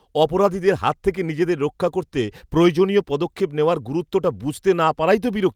অপরাধীদের হাত থেকে নিজেদের রক্ষা করতে প্রয়োজনীয় পদক্ষেপ নেওয়ার গুরুত্বটা বুঝতে না পারাই তো